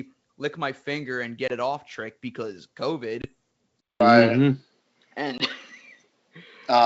lick my finger and get it off trick because COVID. Right. Mm-hmm. And